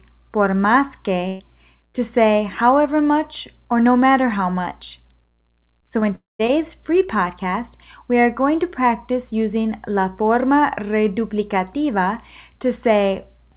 por más que to say however much or no matter how much. So, in today's free podcast, we are going to practice using la forma reduplicativa to say